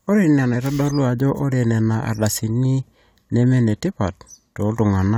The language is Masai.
ore ina neitodolu ajo ore nena ardasini nemenetipat tooltung'anak